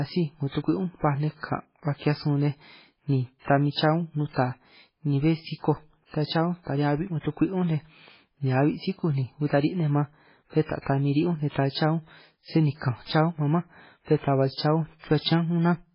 nasíj 'ngo tukwi' únj baj nej kan', baj ki'hiaj sun nej ni ta min cha únj nuta ni bé sikoj ta cha únj ta abi tukwi' únj nej, ni abi' sikúj ni hiuj ta ri' nej man bé ta ta min ri' únj nej ta cha únj, sé nikanj cha ún man manj, bé ta ba si cha únj ruhua chiñán únj nánj.